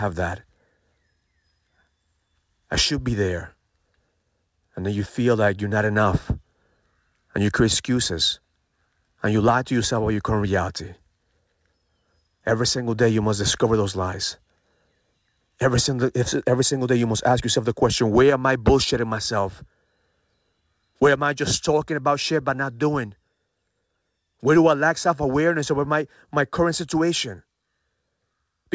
have that. I should be there. And then you feel like you're not enough. And you create excuses. And you lie to yourself about your current reality. Every single day, you must discover those lies. Every single, every single day, you must ask yourself the question where am I bullshitting myself? Where am I just talking about shit but not doing? Where do I lack self awareness over my, my current situation?